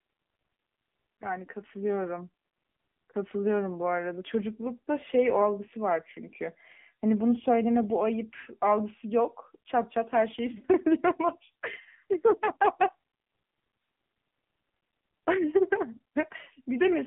Yani katılıyorum. Katılıyorum bu arada. Çocuklukta şey o algısı var çünkü. Hani bunu söyleme bu ayıp algısı yok. Çat çat her şeyi söylüyorlar. Bir de